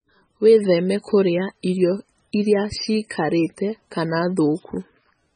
Wĩtheme kũrĩa irio irĩa ciikarĩte kana thũku.